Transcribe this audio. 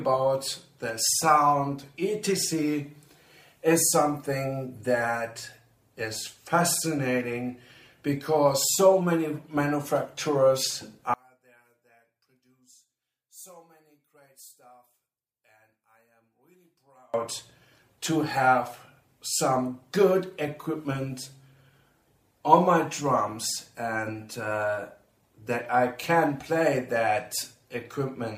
about the sound, etc., is something that is fascinating because so many manufacturers are there that produce so many great stuff and I am really proud to have some good equipment on my drums and uh, that I can play that equipment